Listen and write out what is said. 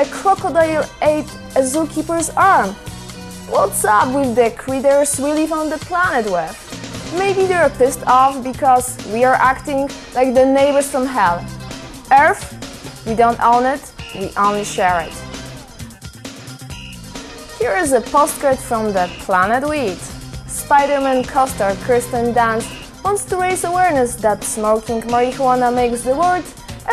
a crocodile ate a zookeeper's arm. What's up with the critters we live on the planet with? Maybe they're pissed off because we are acting like the neighbors from hell. Earth, we don't own it, we only share it. Here is a postcard from the Planet We Eat. Spider-Man co-star Kirsten Dunst wants to raise awareness that smoking marijuana makes the world a